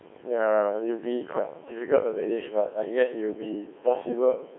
ya it'll be quite difficult to manage but I guess it'll be possible